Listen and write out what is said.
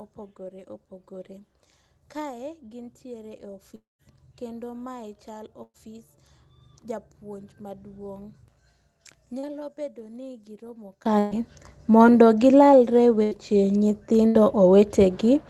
opogore opogore. Kae gintiere e ofis, kendo mae chel ofis japuonj maduong'. Nyalo bedo ni giromo kae mondo gilalre e weche nyithindo owetegi,